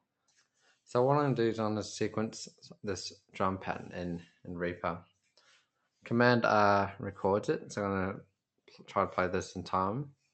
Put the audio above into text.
So what I'm going to do is I'm going to sequence this drum pattern in, in Reaper. Command R records it, so I'm going to try to play this in time.